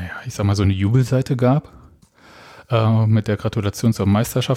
naja, ich sag mal, so eine Jubelseite gab äh, mit der Gratulation zur Meisterschaft